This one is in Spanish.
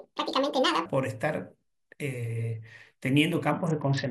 prácticamente nada por estar eh, teniendo campos de